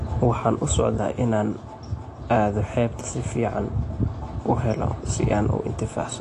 Waxan usocdha inan cado xebta sifan wax uhelo si an uuintifacsadho.